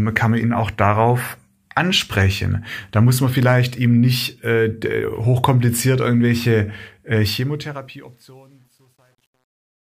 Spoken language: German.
kann man ihn auch darauf ansprechen. Da muss man vielleicht ihm nicht äh, hochkompliziert irgendwelche äh, Chemotherapieoptionen zur Seite stellen, sondern erstmal